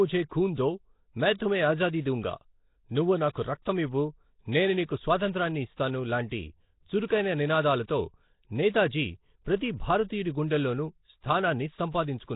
ముఝే ఖూన్ దో, మై తుమ్హే ఆజాదీ దూంగా, నువ్వు నాకు రక్తం ఇవ్వు, నేను నీకు స్వాతంత్రాన్ని ఇస్తాను, లాంటి చురుకైన నినాదాలతో నేతాజీ ప్రతి భారతీయుడి గుండెల్లోనూ స్థానాన్ని సంపాదించుకున్నాడు.